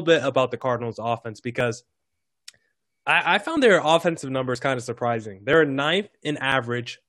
bit about the Cardinals offense because I, I found their offensive numbers kind of surprising. They're ninth in average,